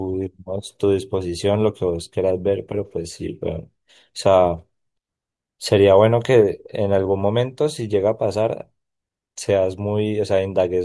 digamos, tu disposición, lo que vos quieras ver, pero pues sí, pero, o sea... Sería bueno que en algún momento, si llega a pasar, seas muy, o sea, indagues